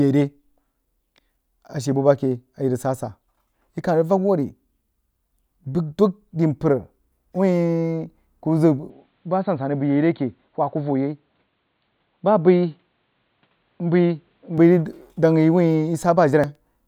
ye re a she bubah keh a yi rig jahsah yi kah rig vak wuh ri bəg dug mpər waln kuh zəg bah asan-san rig bəi yi re keh ula kuh voh yai bah bəi mbəi nbəi rig dəg dang yi whi yi sas bah ajilai